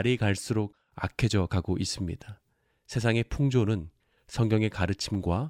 갈수록 악해져 가고 있습니다. 세상의 풍조는 성경의 가르침과